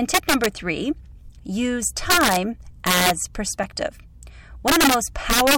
And tip number three use time as perspective. One of the most powerful